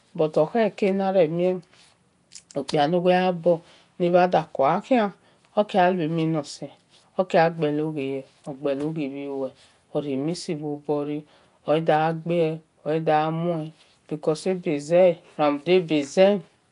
bor okheke okpia nuwel bol nuwe feko gha khian oki gha gbelo ghe oki gha rie mi ni bhiole orie mhi sibho bore oda-ghei oda moi nade ebeze